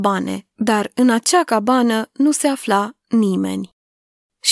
cabane, dar în acea cabană nu se afla nimeni. Și